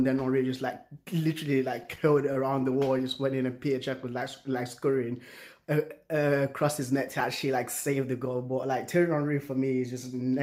then already just like literally like curled around the wall, just went in and Petr Čech was like like scurrying uh, uh, across his net to actually like save the goal. But like Thierry Henry for me is just next